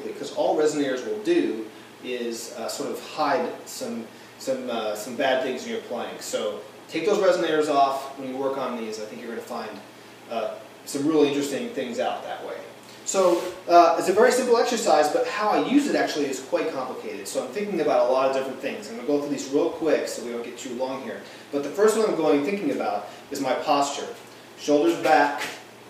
because all resonators will do is uh, sort of hide some, some, uh, some bad things in your playing. So take those resonators off when you work on these. I think you're going to find uh, some really interesting things out that way. So uh, it's a very simple exercise, but how I use it actually is quite complicated. So I'm thinking about a lot of different things. I'm going to go through these real quick so we don't get too long here. But the first one I'm going thinking about is my posture. Shoulders back,